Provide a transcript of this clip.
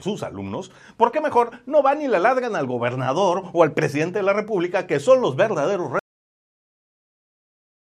sus alumnos, ¿por qué mejor no van y le ladran al gobernador o al presidente de la República, que son los verdaderos